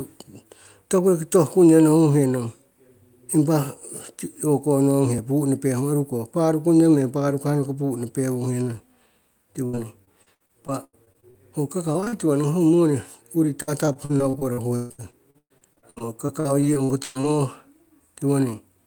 toku roki tohkungyo nohung henong, impa o'okononghe punupe, ho oruko parukung yo meng, parukah noko pu'u nopewung henong, tiwo ning. Impa, ho kakau ai tiwoning ho moni uri tatapu honna ukoro huhetong. Ho kakau yi ongkoto mo, tiwoning.